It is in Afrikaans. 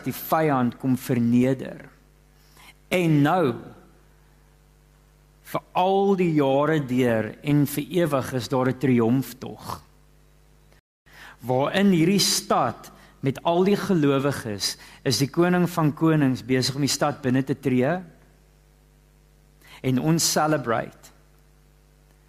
die vyand kom verneder. En nou vir al die jare deur en vir ewig is daar 'n triomftog. Waarin hierdie stad met al die gelowiges is die koning van konings besig om die stad binne te tree en ons celebrate.